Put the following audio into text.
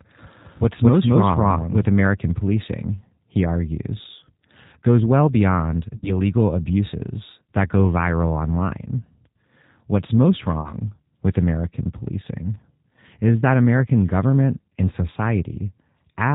What's most wrong with American policing, he argues, goes well beyond illegal abuses that go viral online. What's most wrong with American policing is that American government and society